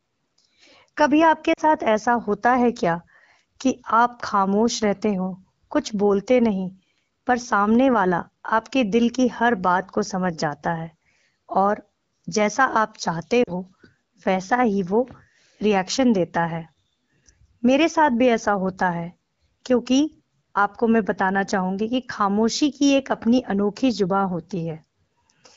कभी आपके साथ ऐसा होता है क्या कि आप खामोश रहते हो कुछ बोलते नहीं पर सामने वाला आपके दिल की हर बात को समझ जाता है और जैसा आप चाहते हो वैसा ही वो रिएक्शन देता है मेरे साथ भी ऐसा होता है क्योंकि आपको मैं बताना चाहूँगी कि खामोशी की एक अपनी अनोखी जुबा होती है